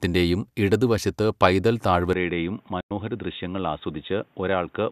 വനത്തിന്റെയും ഇടതുവശത്ത് പൈതൽ താഴ്വരയുടെയും മനോഹര ദൃശ്യങ്ങൾ ആസ്വദിച്ച് ഒരാൾക്ക്